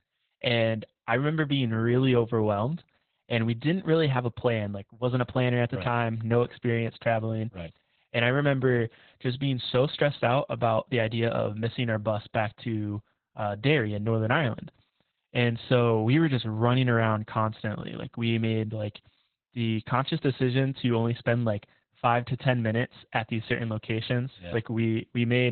And I remember being really overwhelmed. And we didn't really have a plan, like, wasn't a planner at the right. time, no experience traveling. Right. And I remember just being so stressed out about the idea of missing our bus back to uh, Derry in Northern Ireland. And so we were just running around constantly. Like we made like the conscious decision to only spend like five to ten minutes at these certain locations. Yeah. Like we we made